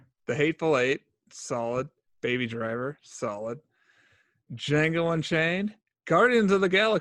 The Hateful Eight, solid. Baby Driver, solid. Django Unchained, Guardians of the